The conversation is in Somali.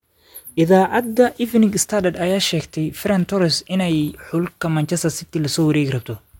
Iidacada Evening Standard, aya sheegtey Ferran Torres inay xulka Manchester City lasowarekirabto.